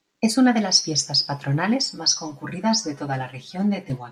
Es una de las fiestas patronales más concurridas de toda la región de